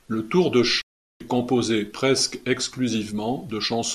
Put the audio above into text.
Le tour de chant est composé presqu'exclusivement de chansons